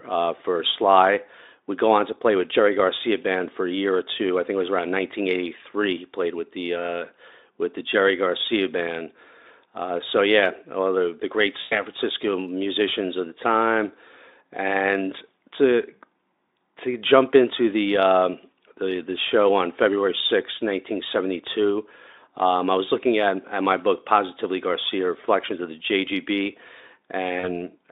uh, for Sly, would go on to play with Jerry Garcia band for a year or two. I think it was around 1983. He played with the uh, with the Jerry Garcia band. Uh, so yeah, all the, the great Francisco musicians of the time, and to to jump into the um, the the show on February 6, nineteen seventy two. Um, I was looking at, at my book, Positively Garcia Reflections of the JGB, and